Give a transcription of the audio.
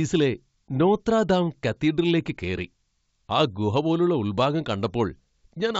Notre Dame കത്തീഡ്രലിലേക്ക് കേറി, ആ ഗുഹ പോലുള്ള ഉൾഭാഗം കണ്ടപ്പോൾ ഞാൻ